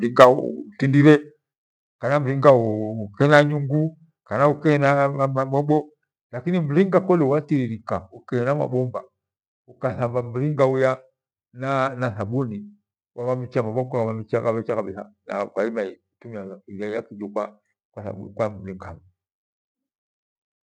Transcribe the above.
anelie, kana mringa uke hena nyungu, kana uke hena mabibo lakini kole mringa kwatiririka uke hena thabuni wabhancha kabitha na kwarima itumiea ighenya kijo.